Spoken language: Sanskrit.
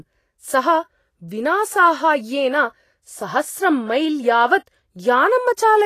सः विना साहाय्येन सहस्रं मैल् यावत् यानम् अचालयत्!